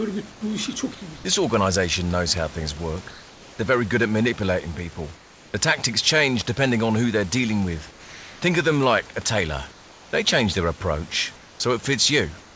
This organization knows how things work. They're very good at manipulating people. The tactics change depending on who they're dealing with. Think of them like a tailor. They change their approach so it fits you.